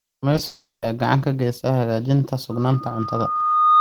Kalluumeysiga ayaa gacan ka geysta hagaajinta sugnaanta cuntada.